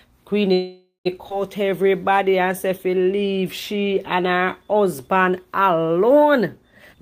Queenie cuss out everybody and say he leave she and her husband alone.